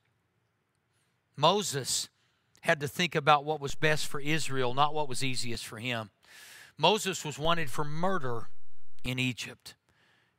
Moses had to think about what was best for Israel, not what was easiest for him. Moses was wanted for murder in Egypt.